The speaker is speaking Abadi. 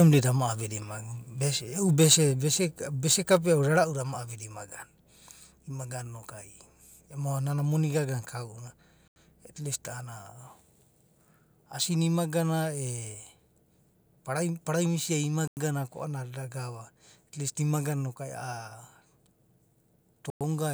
family da ama abida ama gana, e’u bese da, bese. bese kapea’u da. rara uda ama abidia ima gana. ima gana. inoku. ema na moni gaga na kau’una at least a’’anana. asinai ima gana e, parai parai misi ai ima gana e ko a’ana da gava. at least ima gana noku ai tonga